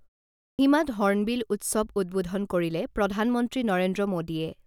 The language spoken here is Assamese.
কহিমাত হৰ্ণবিল উৎসৱ উদ্বোধন কৰিলে প্ৰধানমন্ত্ৰী নৰেন্দ্ৰ মোদীয়ে